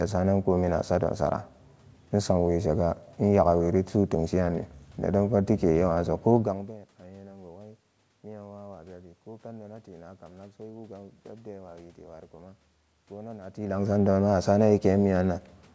be saran ko mina sadon saraan nsam weshega nyagawe ri su teshiranni neddon fotti ke yewa anso ko gang been anyenango ma miyan ma wa bebi kopen donate nakam nagso iwuga bebbe wa wite wasikowa goonnanati lana san don ma a sarana i keem miyannan